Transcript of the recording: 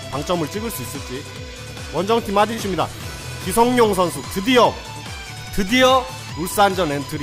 방점을 찍을 수 있을지. 원정팀 아디씨입니다. 기성용 선수 드디어 드디어 울산전 엔트리에